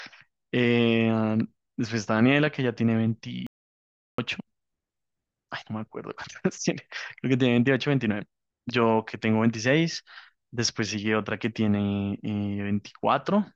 Eh, después está Daniela, que ya tiene 28, ay, no me acuerdo cuántas tiene, creo que tiene 28, 29. Yo que tengo 26. después sigue otra que tiene eh, 24